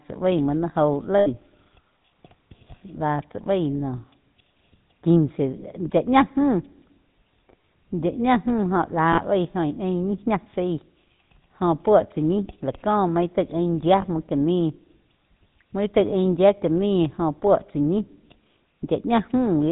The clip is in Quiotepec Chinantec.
tsá baí múo ni óh úh laig láh tsá baí noh quince yá ñá múh, yá ñá múh óh láh baí óh gíe ain ñi ñah zaí joh puo tsá ñi la có main taí ain yía múo ká ni main taí ain yía ká ni óh puo tsá ñih yía ñá múh gi